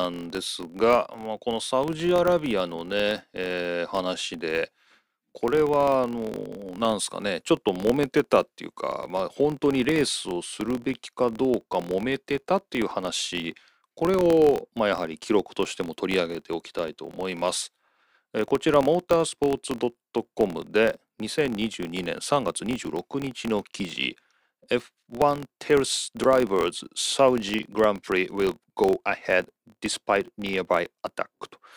んですが、まあ、このサウジアラビアのね、えー、話で、これはあのなんすかねちょっと揉めてたっていうか、まあ、本当にレースをするべきかどうか揉めてたっていう話これを、まあ、やはり記録としても取り上げておきたいと思います。えこちらモータースポーツ .com で2022年3月26日の記事 F1 Terrace Drivers Saudi Grand Prix will go ahead despite nearby attack と。